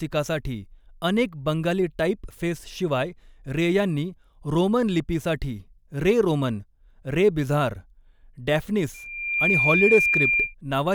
मासिकासाठी अनेक बंगाली टाइपफेसशिवाय रे यांनी रोमन लिपीसाठी 'Ray Roman', 'Ray Bizarre', 'Daphnis' आणि 'हॉलिडे स्क्रिप्ट'